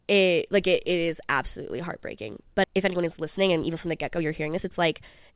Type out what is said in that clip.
it, like, it, it is absolutely heartbreaking. But if anyone is listening and even from the get go, you're hearing this, it's like,